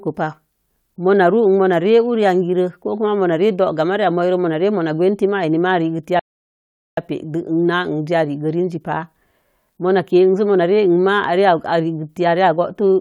muko pa. Mona runanma rə uri yangire, ko ma, ma rə uri do̱igamarə ma re ya morere sə ma gwerti ma e nima regəti ma n ape dəki an n an səí re kə, rə zi pa ba'a mona ke n sə ma re an ma, reketi sə a koto